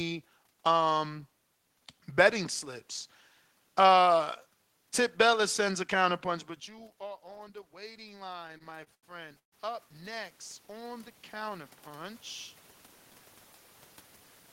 me um, betting slips. Uh, Tip Bella sends a counterpunch, but you are on the waiting line, my friend. Up next on the counterpunch,